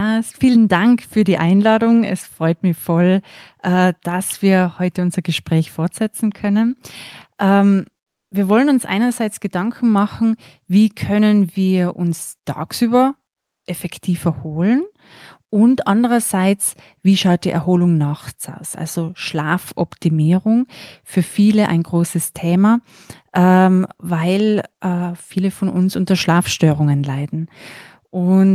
vielen Dank für die Einladung. Es freut mich voll, äh, dass wir heute unser Gespräch fortsetzen können. Ähm, wir wollen uns einerseits Gedanken machen, wie können wir uns tagsüber effektiv erholen und andererseits, wie schaut die Erholung nachts aus? Also Schlafoptimierung, für viele ein großes Thema, ähm, weil äh, viele von uns unter Schlafstörungen leiden. Und